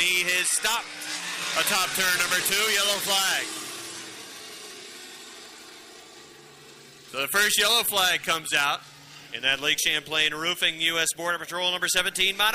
he has stopped a top turn number two, yellow flag. So the first yellow flag comes out in that Lake Champlain Roofing U.S. Border Patrol number 17